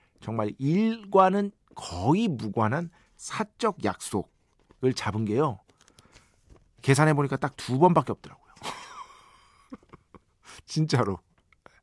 정말 일과는 거의 무관한 사적 약속을 잡은 게요. 계산해 보니까 딱 두 번밖에 없더라고요. 진짜로.